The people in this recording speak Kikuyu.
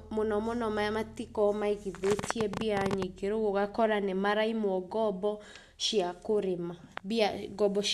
mũno mũno matikoragwo maigithĩtie mbia nyingĩ, rĩu ũgakora nĩ maraimwo ngombo cia kũrĩma, ngombo